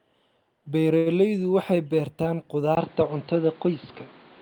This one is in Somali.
Beeraleydu waxay beertaan khudaarta cuntada qoyska.